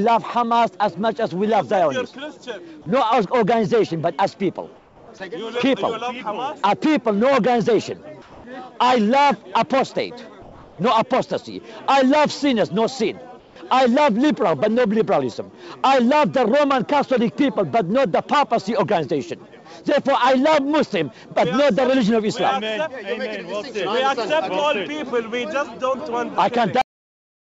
love Hamas as much as we love Zionism. You're Christian. Not as organization, but as people. People. Are people, no organization. I love apostate, no apostasy. I love sinners, no sin. I love liberal, but no liberalism. I love the Roman Catholic people, but not the papacy organization. Therefore, I love Muslim, but we not accept, the religion of Islam. We accept, yeah, we accept all people, we just don't want I can die